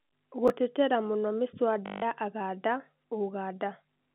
Gũtetera mũno mĩswanda ya Aganda ũganda.